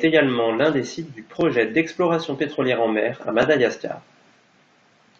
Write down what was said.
également l'un des sites du projet d'exploration pétrolière en mer à Madagascar.